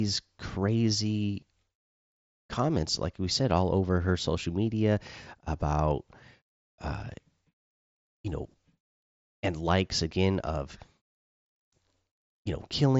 these crazy comments like we said all over her social media about uh you know and likes again of you know, killing